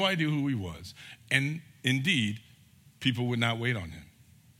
idea who he was. And indeed, people would not wait on him.